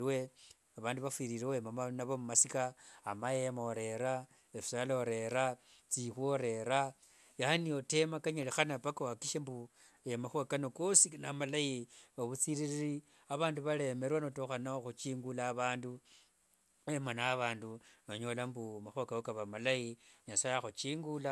vandu vafwirirwe wema navo mumasika, amaema orera, evisala orera, tsihwi orera, yaani otema kanyarihana mpaka wakikishie mbu emahua kano koosi namalai. Obutsiriri abandu varemera notuha nohuchingula abandu, nwema na abandu nonyola mbu mahua kao kaba malai, nyasae ahuchingula,